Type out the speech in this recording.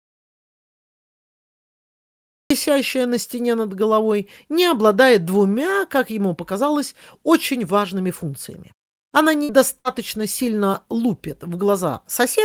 висящая на стене над головой, не обладает двумя, как ему показалось, очень важными функциями. Она недостаточно сильно лупит в глаза соседу